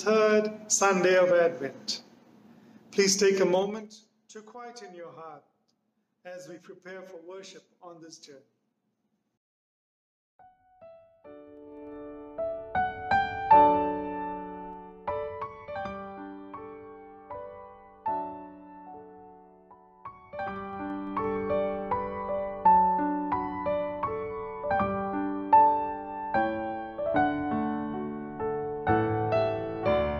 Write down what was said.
third Sunday of Advent. Please take a moment to quieten your heart as we prepare for worship on this journey.